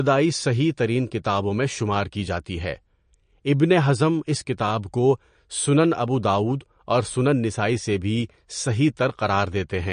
ابتدائی صحیح ترین کتابوں میں شمار کی جاتی ہے، ابن حزم اس کتاب کو سنن ابو داؤد اور سنن نسائی سے بھی صحیح تر قرار دیتے ہیں۔